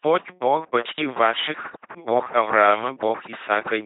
Бог батьків ваших, Бог Авраама, Бог Ісака і